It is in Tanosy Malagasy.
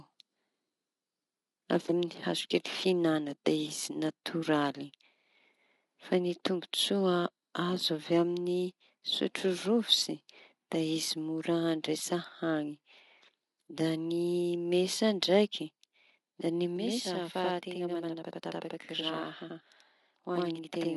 avy amin'ny hazo kely fihiñana da izy natoraly. Fa ny tombotsoa azo avy amin'ny sotro rovitsy da izy mora handraisa hañy. Da ny mesa ndraiky ny mesa ahafanteña mañapatapaky raha hoan'ny teña.